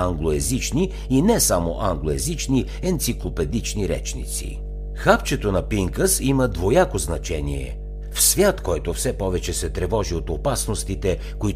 англоязични и не само англоязични енциклопедични речници. Хапчето на Пинкас има двояко значение. В свят, който все повече се тревожи от опасностите, които